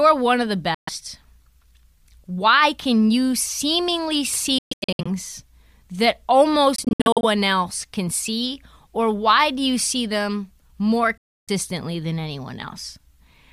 one of the best. Why can you seemingly see things that almost no one else can see, or why do you see them more consistently than anyone else?